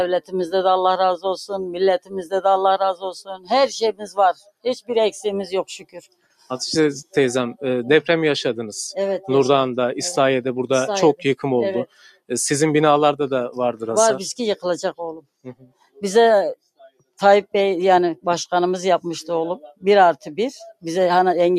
Devletimizde de Allah razı olsun. Milletimizde de Allah razı olsun. Her şeyimiz var. Hiçbir eksiğimiz yok şükür. Hatice teyzem e, deprem yaşadınız. Evet. Nurdağ'da, İslahiye'de burada İslahiye'de. çok yıkım oldu. Evet. E, sizin binalarda da vardır hasar. Var bizki yıkılacak oğlum. Bize Tayyip Bey yani başkanımız yapmıştı oğlum. Bir artı bir. Bize hani